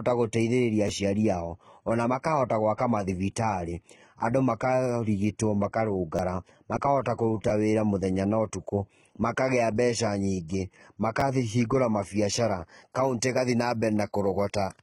gũteithĩriria aciariao, o na makahota gũaka mathibitarĩ. Andũ makarigitwo makarũngara. Makahota kũruta wĩra mũthenya na ũtukũ, makagĩa mbeca nyingĩ, makahingũra mambiacara, kauntĩ ĩgathi na mbere na kũrogota.